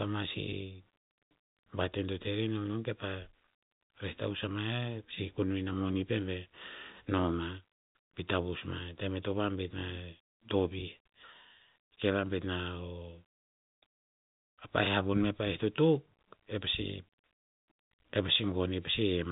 ama si baten to te rer. Nomnom kepah reh tavus hama ya, e pasi kunun in a moni peh be noma, bi tavus ma. Tem e to va mbet na tovih. Mbe ke vambet na o pa'eh o havun mea pa'eh to tok, e pasi- e pasi gon i pasi he